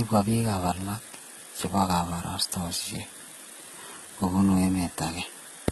kibwa biikab alak chebo kabarastaosiek kobunu emet age